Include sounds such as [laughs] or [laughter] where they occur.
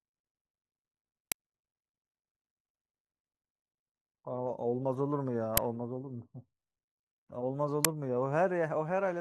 Aa, olmaz olur mu ya? Olmaz olur mu? [laughs] Olmaz olur mu ya? O her o her ailede